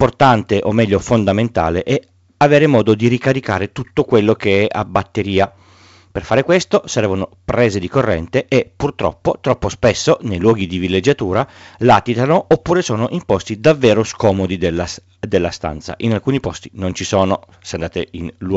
importante, o meglio fondamentale, è avere modo di ricaricare tutto quello che è a batteria. Per fare questo servono prese di corrente e purtroppo troppo spesso nei luoghi di villeggiatura latitano oppure sono in posti davvero scomodi della, della stanza. In alcuni posti non ci sono se andate in